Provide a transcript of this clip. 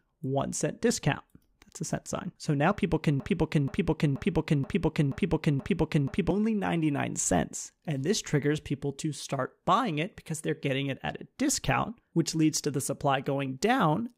one cent discount. That's a cent sign. So now people can only 99 cents. And this triggers people to start buying it because they're getting it at a discount, which leads to the supply going down